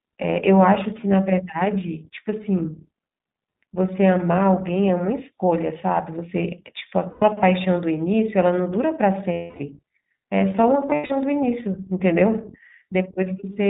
É, eu acho que, na verdade, tipo assim, você amar alguém é uma escolha, sabe? Você, tipo, aquela paixão do início, ela não dura para sempre. É só uma paixão do início, entendeu? Depois você,